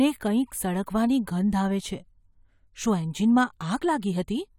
કંઈક સળગવાની ગંધ આવે છે. શું એન્જિનમાં આગ લાગી હતી?